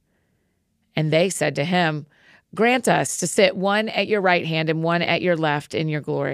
And they said to him, Grant us to sit one at your right hand and one at your left in your glory.